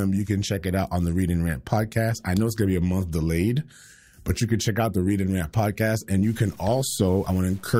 them, you can check it out on the Read and Rant podcast. I know it's going to be a month delayed, but you can check out the Read and Rant podcast. And you can also, I want to